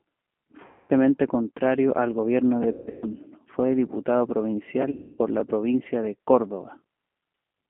Fuertemente contrario al gobierno de Perón, fue diputado provincial por la provincia de Córdoba.